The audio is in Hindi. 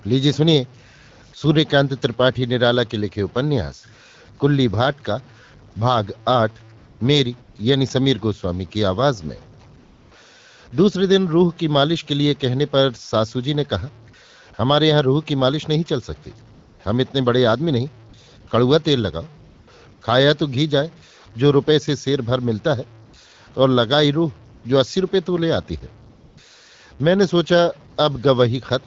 लीजिए सुनिए सूर्यकांत त्रिपाठी निराला के लिखे उपन्यास कुल्ली भाट का भाग आठ मेरी यानी समीर गोस्वामी की आवाज में दूसरे दिन रूह की मालिश के लिए कहने पर सासू जी ने कहा हमारे यहां रूह की मालिश नहीं चल सकती हम इतने बड़े आदमी नहीं कड़ुआ तेल लगाओ खाया तो घी जाए जो रुपए से शेर भर मिलता है और लगाई रूह जो अस्सी रुपये तो ले आती है मैंने सोचा अब गवही खत्म